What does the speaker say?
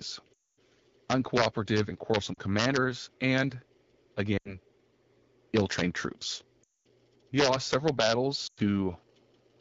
uncooperative and quarrelsome commanders, and, again, ill trained troops. He lost several battles to,